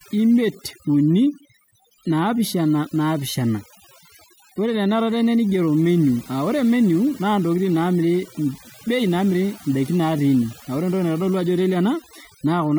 ore Tena etataene nigero menu aa ore menu naa ntokitin bei namiri ntokitin natii ene aa ore entoki naitodolu Ajo oteli ena naa